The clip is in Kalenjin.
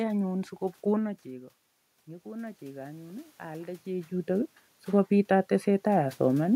anyun si ko kona cheko. Ye kako kona cheko anyun i, aalde chehcutok si kopit atesetai asoman